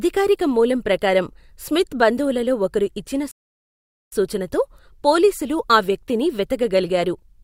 అధికారిక మూలం ప్రకారం, స్మిత్ బంధువులలో ఒకరు ఇచ్చిన సూచనతో పోలీసులు ఆ వ్యక్తిని వెతకగలిగారు.